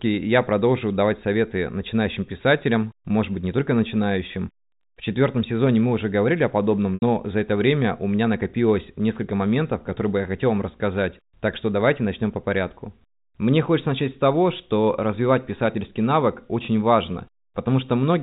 я продолжу давать советы начинающим писателям, может быть не только начинающим. В четвертом сезоне мы уже говорили о подобном, но за это время у меня накопилось несколько моментов, которые бы я хотел вам рассказать, так что давайте начнем по порядку. Мне хочется начать с того, что развивать писательский навык очень важно, Потому что многие,